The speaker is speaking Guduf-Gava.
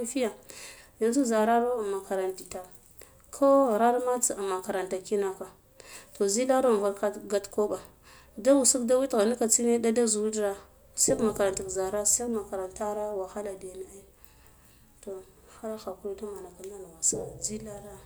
yanzu zararo in makaranta itar ko ghrama tsa makaranta kina to zilaro lavak git kwaɓo da usug da witgha nike tsine wuɗa da guwotra sigh makaranta zara sigh makaranta na wahala diyane ai to khalak hakuri da manaka nnugwasa zilara